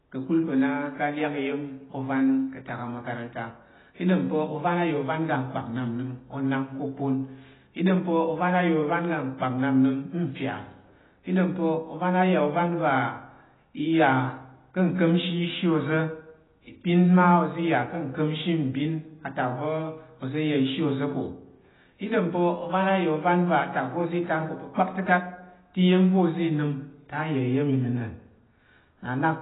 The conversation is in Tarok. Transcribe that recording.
Ka̱kul pa̱ n’a n ga n’ ɗy’ang iya̱n ovan katak amakaranta, i ɗom pa̱ ovan a ya ovan ga nkpak nnap nom onana ka̱ opon. I ɗom pa̱ ovan a’ y’a ovan ga, nkpak nnap nam mpyal. I ɗom pa̱ ovan a’ ya’ ovan va̱ i ya ka̱ nkamshi ishi oza, ipin ma, ozi ya ka̱ nkamshi mbin atak va̱ oza̱ ya ishi oza̱ k’o ɪ ɗo. m pa̱ ovan a’ ya ovan va atak va̱ ozi tar ko pa̱ kpakta kat te iya̱n va̱ ozi nam te a’ ya iya̱n inanan. inna nakte